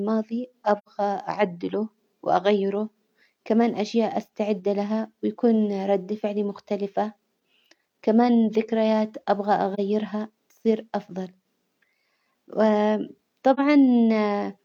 الماظي أبغى أعدله وأغيره، كمان أشياء أستعد لها ويكون رد فعلي مختلفة، كمان ذكريات أبغى أغيرها تصير أفضل، و طبعا